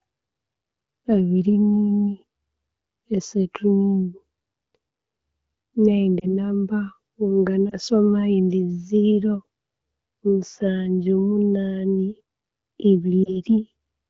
abiiri nini asathu Neyindi namba nangana sooma yuuu ni ziro musanju munani ebiiri